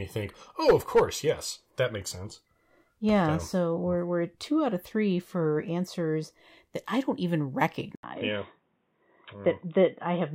me think, oh, of course, yes, that makes sense. Yeah, so, so we're we're two out of three for answers that I don't even recognize. Yeah. Mm. That that I have